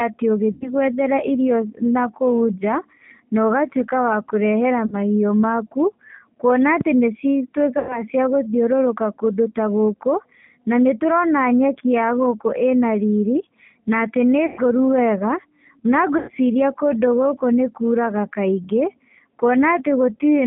atĩ ũgĩthiĩ gwethera irio nakuũ nja, na ũgatuĩka wa kũrehera mahiũ maku, kuona atĩ nĩcituĩkaga cia gũthiũrũrũka kũndũ ta gũkũ, na nĩtũrona nyeki ya gũkũ ĩna riri, na atĩ nĩ ngũru wega, na ngwĩciria kũndũ gũkũ nĩkuraga kaingĩ, kuona atĩ gũtirĩ